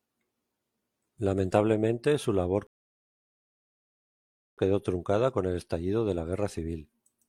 Lamentablemente, su labor quedó truncada con el estallido de la Guerra Civil.